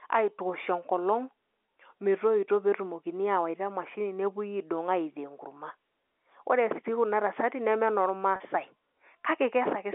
enkolong metoito. netumokini aawaita emashini nepuoi, aidong' aitaa enkurma. ore sii kuna tasati, neme inormaasae, kake kees ake